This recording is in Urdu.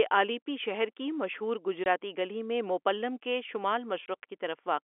آلیپی شہر کی مشہور گجراتی گلی میں موپّلم کے شمال مشرق کی طرف واقع